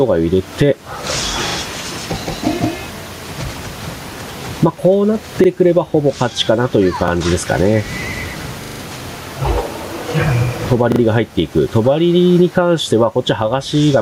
害を入れて、まあ、こうなってくればほぼ勝ちかなという感じですかね。帳が入っていく。帳に関しては、こっち剥がしが、